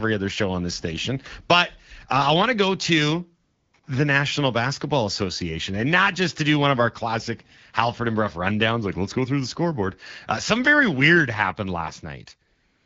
every other show on this station. But uh, I want to go to the National Basketball Association, and not just to do one of our classic Halford and Brough rundowns, like let's go through the scoreboard. Uh, some very weird happened last night